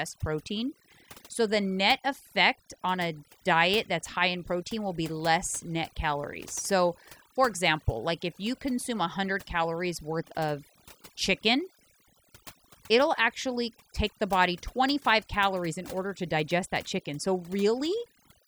protein. So the net effect on a diet that's high in protein will be less net calories. So, for example, like if you consume 100 calories worth of chicken, it'll actually take the body 25 calories in order to digest that chicken. So really,